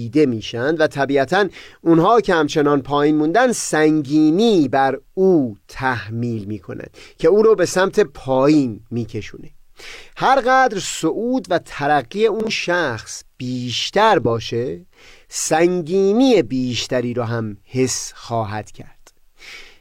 میشند و طبیعتا اونها که همچنان پایین موندن سنگینی بر او تحمیل میکنند که او رو به سمت پایین میکشونه هر قدر صعود و ترقی اون شخص بیشتر باشه سنگینی بیشتری رو هم حس خواهد کرد